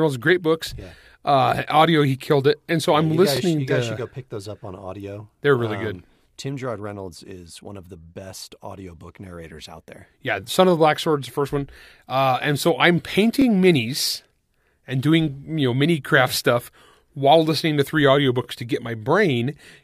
Reynolds, great books. Yeah. Uh, audio, he killed it. And so yeah, I'm listening guys, you to. guys should go pick those up on audio. They're really um, good. Tim Gerard Reynolds is one of the best audiobook narrators out there. Yeah, Son of the Black Sword is the first one. Uh, and so I'm painting minis and doing, you know, mini craft stuff while listening to three audiobooks to get my brain